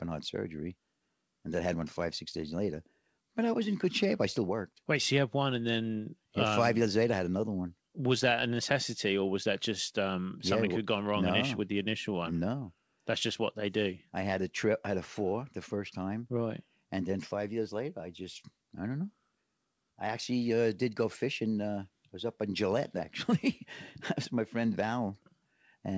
heart surgery, and then I had one five, six days later. But I was in good shape. I still worked. Wait, so you had one, and then um, five years later, I had another one. Was that a necessity, or was that just um, something yeah, well, gone wrong no, with the initial one? No, that's just what they do. I had a trip. I had a four the first time, right? And then five years later, I just I don't know. I actually uh, did go fishing. Uh, I was up in Gillette actually. I was my friend Val, and